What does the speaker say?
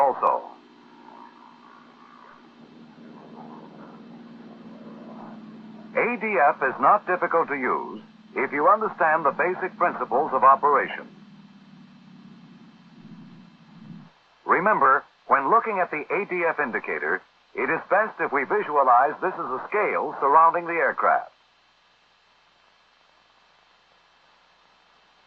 also. ADF is not difficult to use if you understand the basic principles of operation. Remember, when looking at the ADF indicator, it is best if we visualize this as a scale surrounding the aircraft.